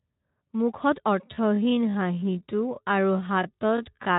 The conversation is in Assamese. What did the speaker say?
মুখত অৰ্থহীন হাঁহিটো আৰু হাতত